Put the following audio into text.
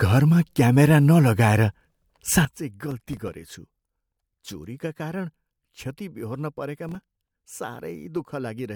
घरमा क्यामेरा नलगाएर साँच्चै गल्ती गरेछु। चोरीका कारण क्षति बेहोर्न परेकामा साह्रै दुख लागिरहेको